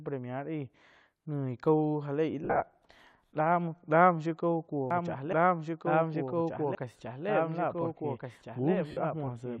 premiar ngui kau gá leih íh láh, láh muoh shiu cau cuoa casi cha já le muoh la por que búh muoh shiu áh muoh tsá,